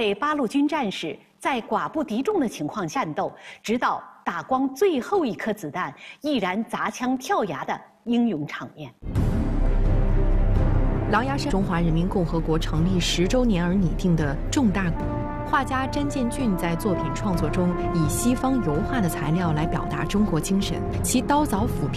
位八路军战士在寡不敌众的情况下战斗，直到打光最后一颗子弹，毅然砸枪跳崖的英勇场面。《狼牙山中华人民共和国成立十周年而拟定的重大画家詹建俊在作品创作中，以西方油画的材料来表达中国精神，其刀凿斧劈